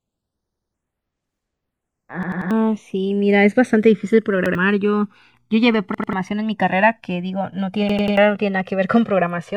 Ah, sí, mira, es bastante difícil programar. Yo, yo llevé programación en mi carrera, que digo, no tiene, mi carrera no tiene nada que ver con programación.